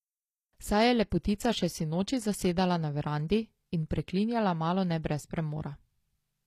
Saj je Lepotica še sinoči zasedala na verandi in preklinjala malone brez premora.